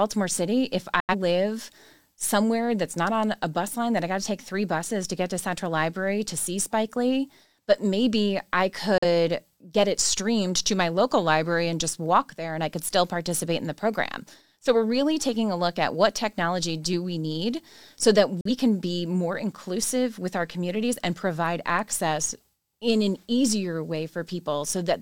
Baltimore City if I live somewhere that's not on a bus line that I got to take three buses to get to Central Library to see Spike Lee but maybe I could get it streamed to my local library and just walk there and I could still participate in the program. So we're really taking a look at what technology do we need so that we can be more inclusive with our communities and provide access in an easier way for people so that